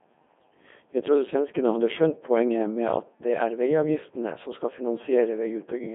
Jeg trodde svenskene hadde skjønt poenget med at det er veiavgiftene som skal finansiere veiutbyggingen.